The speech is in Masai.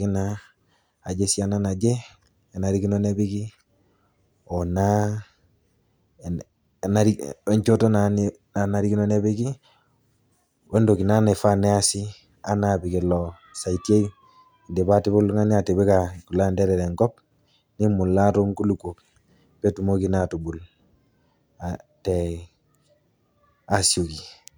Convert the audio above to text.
naa ajo esiana naje enarikino nepiki oonaa enari, oenchoto naa nanarikino nepiki oentoki naa naifaa neeasi anaa apik ilo saitiai indipa atipika oltung'ani atipika ilanteerera enkop nimulaa toonkulukuok peetumoki naatubul te asioki.